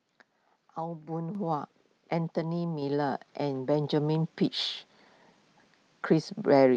Aw Boon Haw Anthony Miller and Benjamin Peach Keasberry